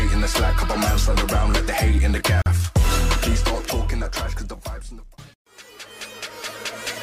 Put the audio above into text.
hating the slack, couple man stand around like the hate in the gaff. Please stop talking that trash, cause the vibes in the.